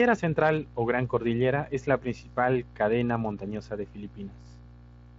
Central o Gran Cordillera es la principal cadena montañosa de Filipinas.